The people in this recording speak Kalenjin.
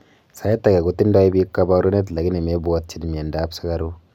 sait age kotindoi piik kaparunet lakini mepuatyin miando ap sugaruk